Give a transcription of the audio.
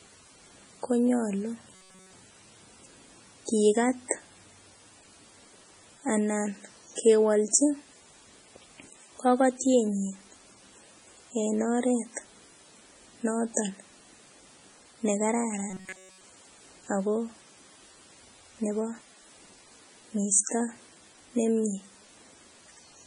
konyolu kikat anan kewolji kokotienyin en oret noton nekararan ako nebo misto nemie